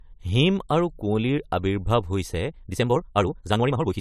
হিম আৰু কুঁৱলীৰ আৱিৰ্ভাৱ হৈছে ডিচেম্বৰ আৰু জানুৱাৰী মাহৰ বৈশিষ্ট্য।